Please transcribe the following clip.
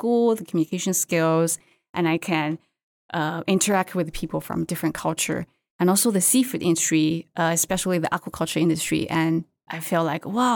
school, the communication skills, and I can uh, interact with people from different culture. And also the seafood industry, uh, especially the aquaculture industry. And I feel like, wow,